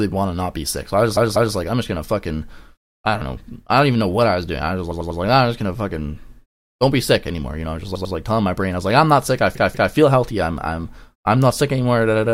want to not be sick. So I was just like, I'm just gonna fucking, I don't know, I don't even know what I was doing. I was just like, ah, I'm just gonna fucking don't be sick anymore. You know, just like telling my brain, I was like, I'm not sick. I feel healthy. I'm I'm I'm not sick anymore. Da, da, da.